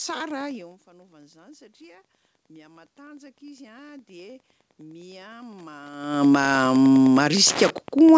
tsara eo am'fanaovana izany satria miha-matanjaka izy a de miha-ma- ma- maharisika kokoa